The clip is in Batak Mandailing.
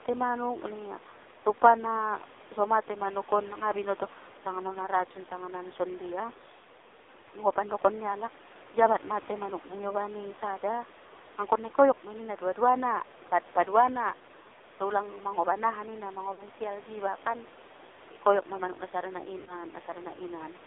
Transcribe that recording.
manuk ningia rupana so mate manukon ngga binoto sanga na ona racun sanga nason dia, anggo pandokon nia alak, jabat mate manuk nai oban i sada, angkon nai koyok mei ninna dua duana, pat- paduana, so ulang mangoban aha ninna mangoban sial jiba kan, i koyok ma manuk nasada nainan nasada nainan,